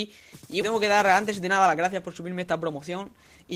Y tengo que dar antes de nada las gracias por subirme esta promoción Y